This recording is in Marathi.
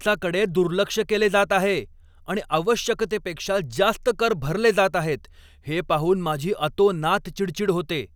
खर्चाकडे दुर्लक्ष केले जात आहे आणि आवश्यकतेपेक्षा जास्त कर भरले जात आहेत हे पाहून माझी अतोनात चिडचीड होते.